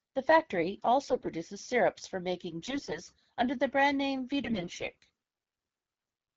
The factory also produces syrups for making juices under the brand name Vitaminchick.